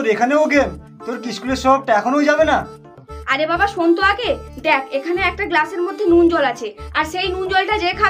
এখানেও গেম তোর কি স্কুলের সবটা এখনো যাবে না আরে বাবা শোন তো আগে দেখ এখানে একটা গ্লাসের মধ্যে নুন জল আছে আর সেই নুন জলটা যে